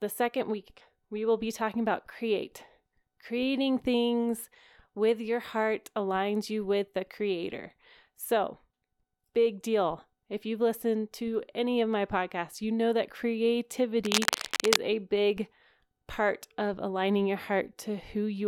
The second week we will be talking about create. Creating things with your heart aligns you with the creator. So, big deal. If you've listened to any of my podcasts, you know that creativity is a big part of aligning your heart to who you